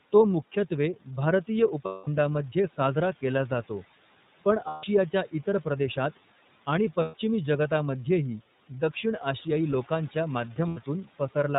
तो मुख्यत्वे भारतीय उपखंडामध्ये साजरा केला जातो, पण आशियाच्या इतर प्रदेशांत आणि पश्चिमी जगतामध्येही दक्षिण आशियाई लोकांच्या माध्यमातून पसरला